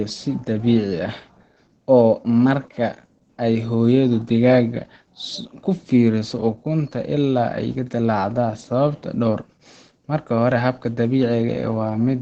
si dabiici ah oo ah marka ay hooyadood digaadda ku fariisato ukunta ilaa ay ka dilaacaan, sababahan dartood: Marka hore, habka dabiiciga ah waa mid